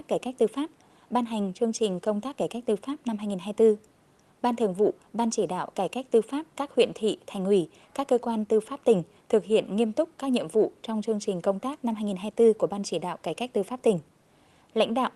cải cách tư pháp, ban hành chương trình công tác cải cách tư pháp năm 2024. Ban Thường vụ, Ban chỉ đạo cải cách tư pháp các huyện thị, thành ủy, các cơ quan tư pháp tỉnh thực hiện nghiêm túc các nhiệm vụ trong chương trình công tác năm 2024 của Ban chỉ đạo cải cách tư pháp tỉnh. Lãnh đạo,